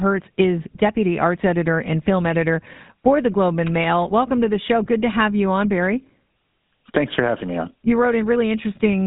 Hertz is deputy arts editor and film editor for the Globe and Mail. Welcome to the show. Good to have you on, Barry. Thanks for having me on. You wrote a really interesting